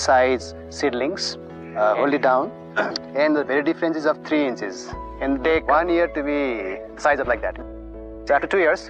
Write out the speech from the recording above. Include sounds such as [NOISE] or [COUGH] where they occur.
size seedlings, uh, hold it down, [COUGHS] and the very difference is of three inches. And take one year to be size up like that. So after two years,